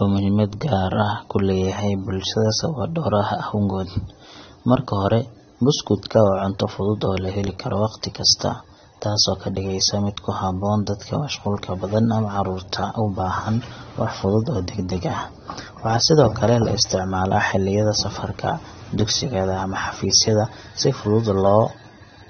muhiimad gaar ah ku leeyahay bulshada sababo dhowr ah awgood. Marka hore, buskudka waa cunto fudud oo la heli karo waqti kasta, taasoo ka dhigaysa mid ku habboon dadka mashquulka badan ama carruurta u baahan wax fudud oo degdeg ah. Waxaa sidoo kale la isticmaalaa xilliyada safarka, dugsiga, ama xafiisyada si fudud loo